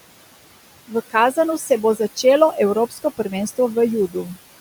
V Kazanu se bo začelo evropsko prvenstvo v judu.